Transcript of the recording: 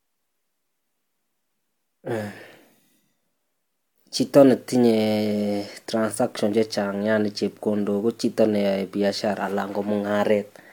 Chito netinye transaction chechang yaani chepkondok chechang ko chito neyoe biashara anan ko mung'aret